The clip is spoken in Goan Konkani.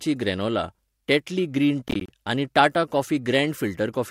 ग्रॅनोला, टेटली ग्रीन टी आनी Tata coffee grand filter coffee